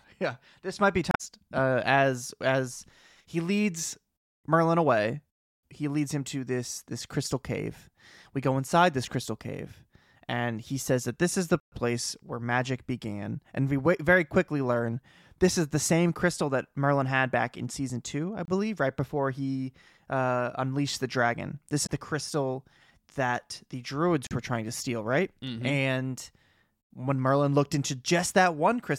yeah. This might be time past. Uh, as as he leads Merlin away, he leads him to this this crystal cave. We go inside this crystal cave, and he says that this is the place where magic began. And we w- very quickly learn this is the same crystal that Merlin had back in season two, I believe, right before he uh, unleashed the dragon. This the crystal that the druids were trying to steal, right? Mm-hmm. And when Merlin looked into just that one